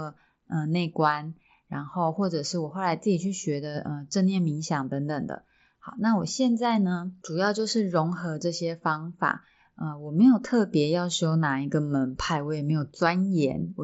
嗯内观，然后或者是我后来自己去学的嗯正念冥想等等的。好，那我现在呢主要就是融合这些方法。呃，我没有特别要修哪一个门派，我也没有钻研，我